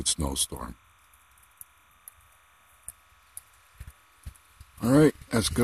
good snowstorm. All right, that's going